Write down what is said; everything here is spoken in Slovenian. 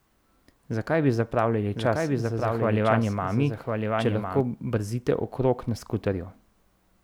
Zakaj bi zapravljali čas za zahvaljevanje mami, če lahko brzite okrog na skuterju?